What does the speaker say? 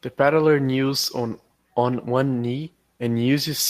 The paddler kneels on one knee, and uses a